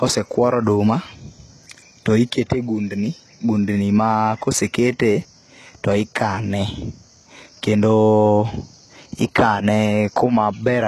kosekuor oduma, to ikete e gundni, gundni ma kosekete to ikane kendo ikane kuma ber